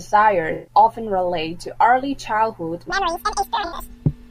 desires often relate to early childhood memories and experiences.